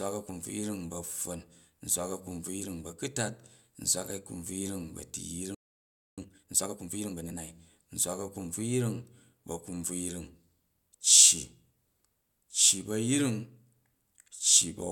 nswak a̱kunbvuyring ba̱ a̱pffon, nswak a̱kunbvuyring ba̱ a̱kutat nswak a̱kunbvuyring ba̱ a̱tuyring nswak a̱kunbvuyring ba̱ a̱nunai, nswak a̱kunbvuyring ba̱ a̱kunbvuyring, cci cci ba̱ ayring, cci bu̱